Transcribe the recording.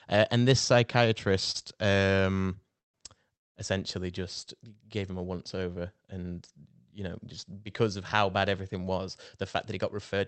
uh, and this psychiatrist um essentially just gave him a once over and you know, just because of how bad everything was, the fact that he got referred